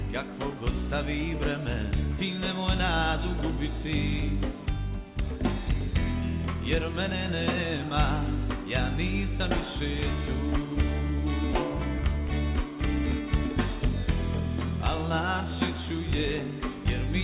kakvo god stavi